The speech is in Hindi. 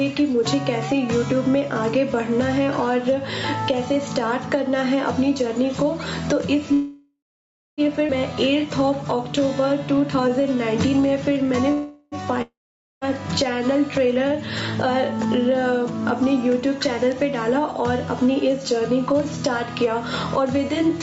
थे कि मुझे कैसे यूट्यूब में आगे बढ़ना है और कैसे स्टार्ट करना है अपनी जर्नी को तो इसलिए फिर मैं एट्थ ऑफ अक्टूबर 2019 में फिर मैंने फाइनली चैनल ट्रेलर अपने यूट्यूब चैनल पे डाला और अपनी इस जर्नी को स्टार्ट किया और विद इन